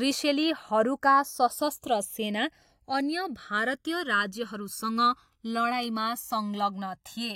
ग्रिसेलीहरूका सशस्त्र सेना अन्य भारतीय राज्यहरूसँग लडाइँमा संलग्न थिए।